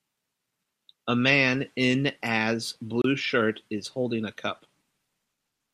A man in as blue shirt is holding a cup